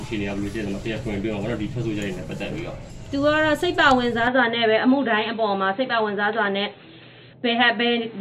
အခြေအနေကဘယ်လိုဖြစ်လဲမတရားခွင့်ပြုအောင်တော့ဒီထွက်ဆိုချက်တွေနဲ့ပတ်သက်ပြီးတော့သူကတော့စိတ်ပါဝင်စားစွာနဲ့ပဲအမှုတိုင်းအပေါ်မှာစိတ်ပါဝင်စားစွာနဲ့ဘယ်ဟာဘယ်ဘ